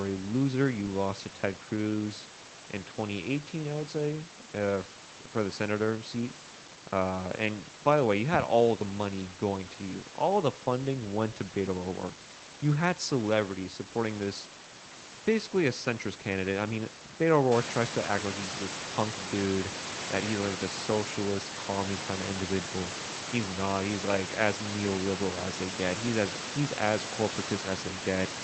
a loser. You lost to Ted Cruz in 2018, I would say, uh, for the senator seat. Uh, and by the way, you had all the money going to you. All the funding went to Beto O'Rourke. You had celebrities supporting this, basically a centrist candidate. I mean, Beto O'Rourke tries to act like he's this punk dude, that he's like the socialist, commie kind of individual. He's not. He's like as neoliberal as they get. He's as he's as corporatist as they get.